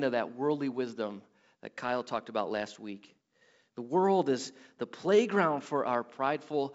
to that worldly wisdom that Kyle talked about last week. The world is the playground for our prideful